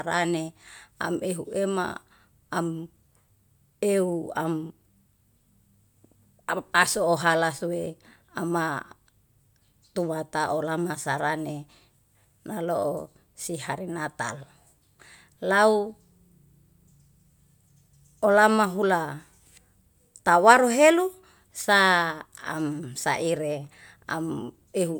sarane amehu ema am eu am ahso ohala ohalasue ama tua taolamasa sarane naloo sihari natal. Lau oalama hula tawaru helu saam saire am